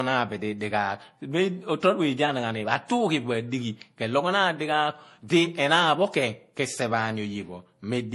naan bidi dighaagh, eni tro tro oye di ana ghan ipho atuugh idun bin adighi. Adoghonaan dighaagh di mo enaan pho k seep pha ani nyina oye pho medighi.